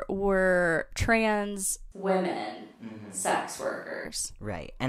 were trans women mm-hmm. sex workers right and